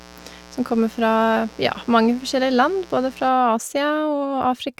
Som kommer fra, ja, mange forskjellige land, både fra Asia og Afrika.